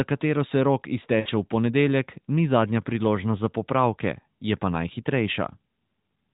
katero se rok izteče v ponedeljek, ni zadnja priložnost za popravke, je pa najhitrejša.